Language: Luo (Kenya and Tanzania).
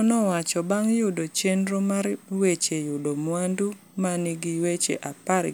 nowacho bang’ yudo chenro mar weche yudo mwandu ma nigi weche apar